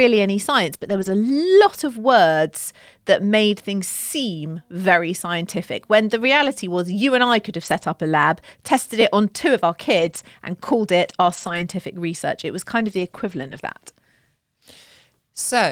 really any science, but there was a lot of words that made things seem very scientific when the reality was you and I could have set up a lab, tested it on two of our kids, and called it our scientific research. It was kind of the equivalent of that. So